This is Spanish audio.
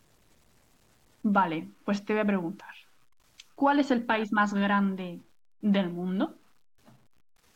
Vale, pues te voy a preguntar. ¿Cuál es el país más grande del mundo?